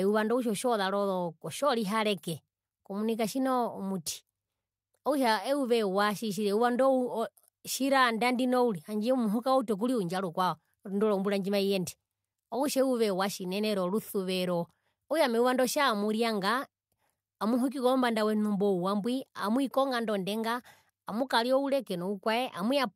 eyuva ndo okutja otjozara oozoo otjorihareke okumunika tjina omuti okutja euva tjiri tjiri euva ndo tjiraanda ndino uriri handje muhuka wautu okuriundja rukwao indo rombura ndjimaiyende okutja eyuva ewa tjinene rorusuvero okutja meyuva ndo atja murianga amuhikike ouvanda wenu imbouwa mbwi amwii konganda ondenga amukaria oureke novikwae omuya